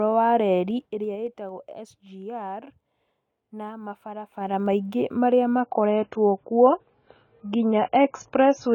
wa reri ĩrĩa ĩtagwo SGR na mabarabara maingĩ marĩa makoretwo kwo, nginya Expressway